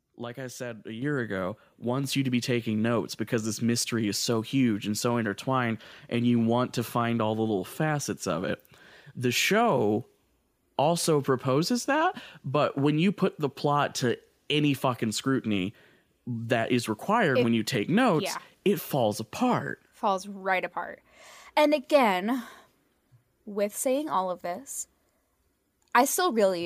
like I said a year ago, wants you to be taking notes because this mystery is so huge and so intertwined and you want to find all the little facets of it. The show also proposes that, but when you put the plot to any fucking scrutiny that is required it, when you take notes, yeah it falls apart. Falls right apart. And again, with saying all of this, I still really